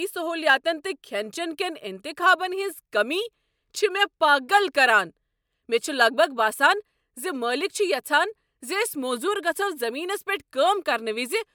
سہولیاتن تہٕ کھین چٮ۪ن کٮ۪ن انتخابن ہنٛز کٔمی چھ مےٚ پاگل کران۔ مےٚ چھ لگ بگ باسان ز مٲلک چھ یژھان ز أسۍ موٚذوٗر گژھو زٔمینس پٮ۪ٹھ کٲم کرن وز